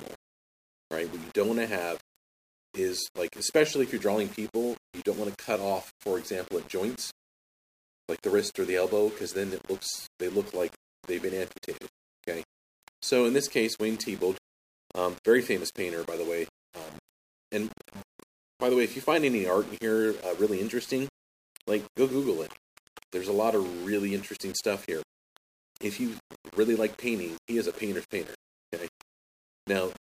right? What you don't want to have is like, especially if you're drawing people, you don't want to cut off, for example, at joints like the wrist or the elbow, because then it looks they look like they've been amputated. Okay, so in this case, Wayne Thiebaud, um, very famous painter, by the way. Um, and by the way, if you find any art in here uh, really interesting, like go Google it. There's a lot of really interesting stuff here. If you really like painting, he is a painter's painter. Okay, now